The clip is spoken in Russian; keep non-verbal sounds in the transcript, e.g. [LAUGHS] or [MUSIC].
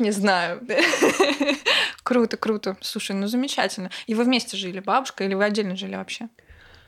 не знаю. [LAUGHS] круто, круто. Слушай, ну замечательно. И вы вместе жили, бабушка, или вы отдельно жили вообще?